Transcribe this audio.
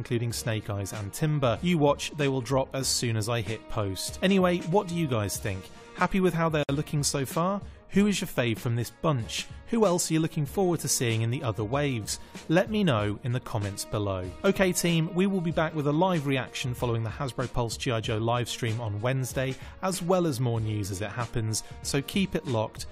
including Snake Eyes and Timber. You watch, they will drop as soon as I hit post. Anyway, what do you guys think? Happy with how they're looking so far? Who is your fave from this bunch? Who else are you looking forward to seeing in the other waves? Let me know in the comments below. Okay team, we will be back with a live reaction following the Hasbro Pulse G.I. Joe live stream on Wednesday, as well as more news as it happens, so keep it locked,